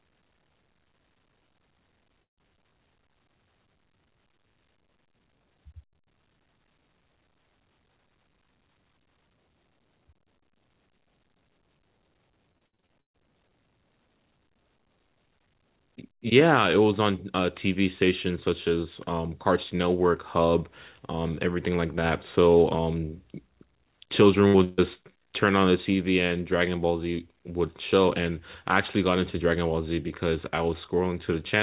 Yeah, it was on uh, TV stations such as um, Cartoon Network, Hub, um, everything like that. So um, children will just turn on the TV and Dragon Ball Z would show. And I actually got into Dragon Ball Z because I was scrolling to the